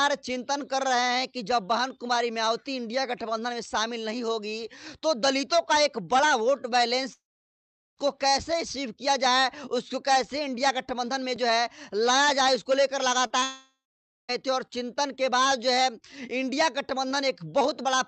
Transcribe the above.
चिंतन कर रहे हैं कि जब बहन कुमारी मायावती इंडिया गठबंधन में शामिल नहीं होगी तो दलितों का एक बड़ा वोट बैलेंस उसको कै कैसे शिव किया जाए उसको कैसे इंडिया गठबंधन में जो है लाया जाए उसको लेकर लगातार रहे थे और चिंतन के बाद जो है इंडिया गठबंधन एक बहुत बड़ा